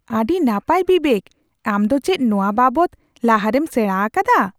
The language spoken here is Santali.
ᱟᱹᱰᱤ ᱱᱟᱯᱟᱭ ᱵᱤᱵᱮᱠ ! ᱟᱢ ᱫᱚ ᱪᱮᱫ ᱱᱚᱣᱟ ᱵᱟᱵᱚᱫ ᱞᱟᱦᱟᱨᱮᱢ ᱥᱮᱸᱲᱟ ᱟᱠᱟᱫᱟ ?